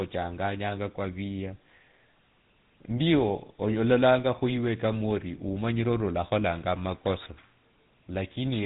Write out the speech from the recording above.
ochanganyanga kwaviua, ndivyo ololanga khuiwe umanyire ori okakholanga amakosa lakini